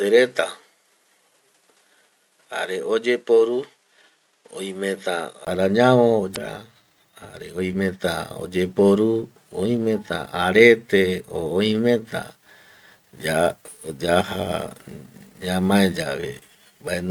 jare oyeporu arañavo jare oimeta oyeporu oimeta arete o oimeta yaja ñamaevaye mbaenunga